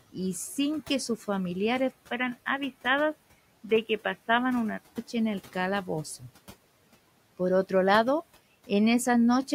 y sin que sus familiares fueran avisadas de que pasaban una noche en el calabozo. Por otro lado, en esa noche